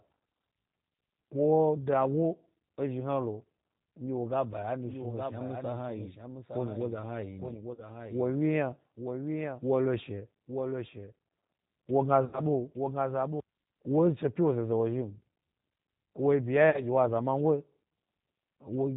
ko dago e zhi hna lo nɗye wo ga bay ani snu le sn misa hna yi yna dodo nyigoza hna yi yna. Wo wyiyna, wo lo she, wo gna ɓe’o wo chepi wo zeze wo zhi m? Wo yi biya gi wa zamango wo